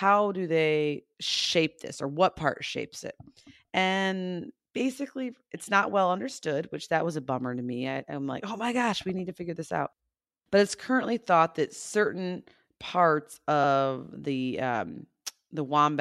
how do they shape this, or what part shapes it, and basically it's not well understood which that was a bummer to me I, i'm like oh my gosh we need to figure this out but it's currently thought that certain parts of the um, the wombat